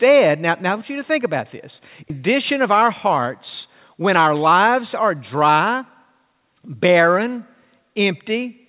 Instead, now, now I want you to think about this. It condition of our hearts when our lives are dry, barren, empty,